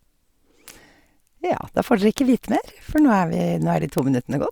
Ja, da får dere ikke vite mer, for nå er vi nå er de to minuttene